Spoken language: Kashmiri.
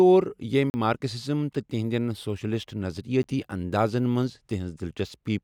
دور ییٚمۍ مارکسزم تہٕ تہنٛدٮ۪ن سوشلسٹ نَظرِیاتی اندازن منٛز تہنٛز دلچسپی